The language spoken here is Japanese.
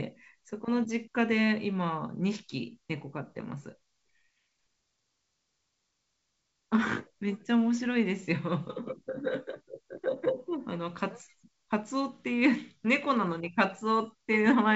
そこの実家で今2匹猫飼ってます。めっちゃ面白いですよ。あの、カツ、カツオっていう、猫なのにカツオっていう名前